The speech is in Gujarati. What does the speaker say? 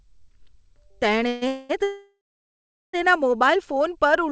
તેણે તેના મોબાઈલ ફોન પર